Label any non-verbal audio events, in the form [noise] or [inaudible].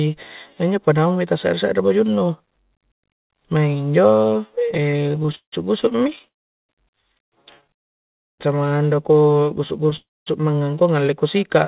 injo panaung mi ta sekre sekre bajunnu maing injo [hesitation] gusuk-gusuk mi samang andako gusuk-gusuk mangngang ko ngalle ko sika'